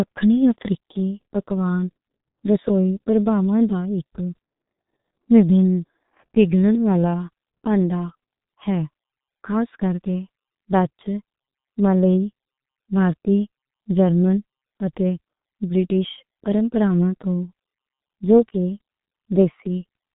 دکهنی افریقی پکوان بارے ایک کوکنگ گائیڈ ہے۔ خاص کرکے ملائی، بھارتی، جرمن تے انگلش روایتاں نال دیسی،